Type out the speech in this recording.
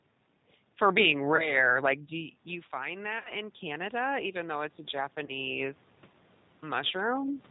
for being rare, like, do you find that in Canada, even though it's a Japanese mushroom?